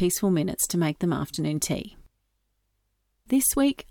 peaceful minutes to make them afternoon tea. This week, I